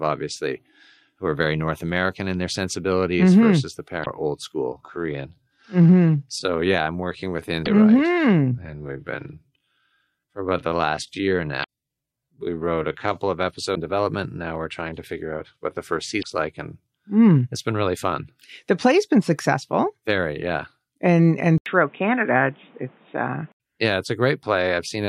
obviously, who are very North American in their sensibilities mm-hmm. versus the parents more old school Korean. Mm-hmm. So yeah, I'm working with Ins playwright, mm-hmm. and we've been for about the last year now. We wrote a couple of episodes development, and now we're trying to figure out what the first season looks like, and mm. it's been really fun. The play's been successful. Very, yeah. And and throughout Canada, it's it's uh, yeah, it's a great play. I've seen